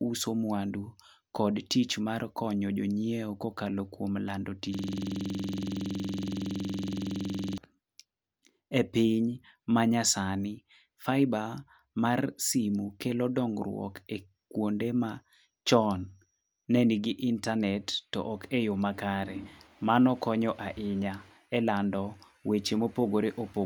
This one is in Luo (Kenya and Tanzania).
uso mwandu kod tich mar konyo jonyiewo kokalo kuom lando tich e piny manyasani. Faiba mar simu kelo dongruok e kuonde ma chon ne nigi intanet to ok e yo makare. Mano konyo ahinya elando weche mopogore